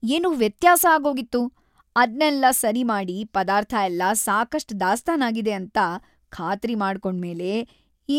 ಏನೋ ವ್ಯತ್ಯಾಸ ಆಗೋಗಿತ್ತು, ಅದ್ನೆಲ್ಲ ಸರಿ ಮಾಡಿ ಪದಾರ್ಥಯೆಲ್ಲ ಸಾಕಷ್ಟ್‌ ದಾಸ್ತಾನಾಗಿದೆ ಅಂತ ಖಾತ್ರಿ ಮಾಡ್ಕೊಂಡ್ಮೇಲೆ